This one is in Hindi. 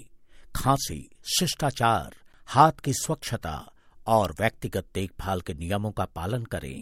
खांसी शिष्टाचार हाथ की स्वच्छता और व्यक्तिगत देखभाल के नियमों का पालन करें